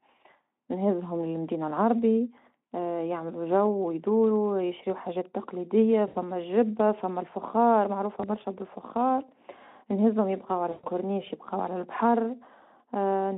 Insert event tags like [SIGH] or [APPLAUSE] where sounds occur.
نهزهم للمدينة العربي [HESITATION] يعملو جو ويدورو يشريو حاجات تقليدية فما الجبة فما الفخار معروفة برشا بالفخار نهزهم يبقاو على الكورنيش بقاو على البحر [HESITATION]